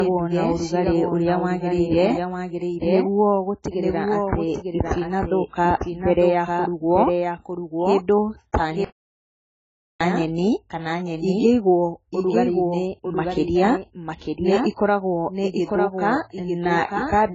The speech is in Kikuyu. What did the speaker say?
nduge cigagwo na ũrugarĩ ũrĩa wagĩrĩire, nĩguo gũtigĩrĩra atĩ itinathũka mbere ya kũrugwo, kĩndũ ta nyeni, ingĩigwo ũrugarĩ-inĩ makĩria, nĩ ikoragwo igĩthũka na ikambia